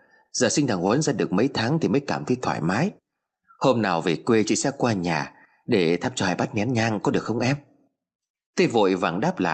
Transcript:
Giờ dạ sinh thằng Huấn ra được mấy tháng thì mới cảm thấy thoải mái Hôm nào về quê chị sẽ qua nhà để thắp cho hai bát nén nhang có được không em Tôi vội vàng đáp lại